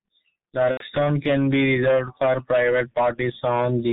The restaurant can be reserved for private parties on these